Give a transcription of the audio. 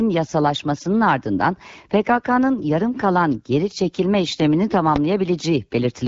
yasalaşmasının ardından PKK'nın yarım kalan geri çekilme işlemini tamamlayabileceği belirtiliyor.